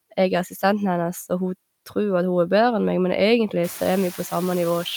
jeg er assistenten hennes, og hun tror at hun er bedre enn meg, men egentlig så er vi på samme nivå,